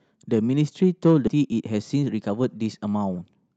the ministry told the it has since recovered this amount